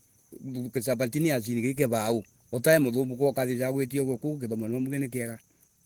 Savati ni siringi kivau. utaimuthomu ko ukathiisaga guitia uguo kou Kithomo nwambuge nikiega